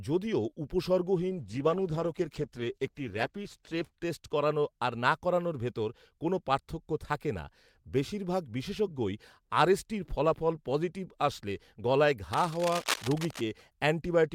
যদিও উপসর্গহীন জীবাণুধারকের ক্ষেত্রে একটি র‍্যাপিড স্ট্রেপ টেস্ট করানো আর না করানোর ভেতর কোনও পার্থক্য থাকে না, বেশিরভাগ বিশেষজ্ঞই আর এস টি'র ফলাফল পজিটিভ আসলে গলায় ঘা হওয়া রোগীকে এ্যান্টিবায়োটিক